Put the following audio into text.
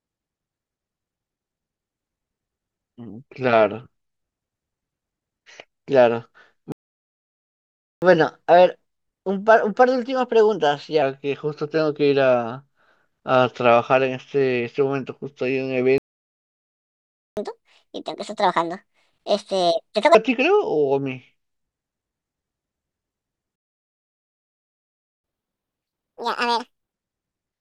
mm, claro, claro. Bueno, a ver, un par, un par de últimas preguntas, ya que justo tengo que ir a, a trabajar en este, este momento, justo hay un evento y tengo que estar trabajando. Este, ¿te toca a ti, creo, o a mí? Ya, a ver.